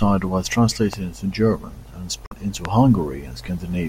was translated into German, and spread into Hungary and Scandinavia.